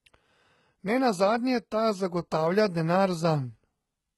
Nenazadnje ta zagotavlja denar zanj.